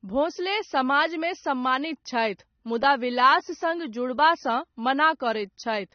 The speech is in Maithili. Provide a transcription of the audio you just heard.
भोंसले समाजमे सम्मानित छथि, मुदा विलास सङ्ग जुड़बासँ, मना करैत छथि।